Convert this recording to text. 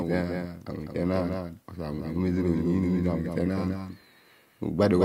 awuny kenaan agbadio